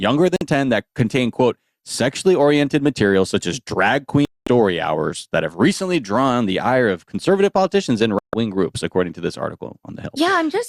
younger than 10 that contain, quote, sexually oriented material such as drag queen story hours that have recently drawn the ire of conservative politicians and wing groups, according to this article on the Hill. Yeah, I'm just